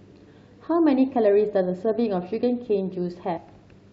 how many calories does a serving of Sugar Cane Juice have